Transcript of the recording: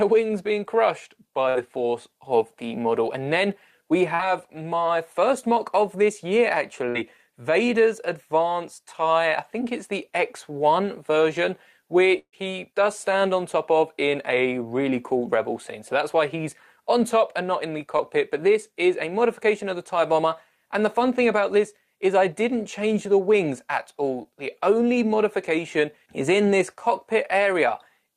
wings being crushed by the force of the model. And then we have my first MOC of this year actually, Vader's Advanced TIE, I think it's the X1 version, which he does stand on top of in a really cool Rebel scene. So that's why he's on top and not in the cockpit, but this is a modification of the TIE Bomber and the fun thing about this is I didn't change the wings at all. The only modification is in this cockpit area